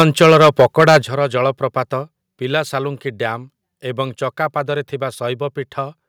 ଅଞ୍ଚଳର ପକଡ଼ାଝର ଜଳପ୍ରପାତ, ପିଲାସାଲୁଙ୍କି ଡ୍ୟାମ ଏବଂ ଚକାପାଦରେ ଥିବା ଶୈବ ପୀଠ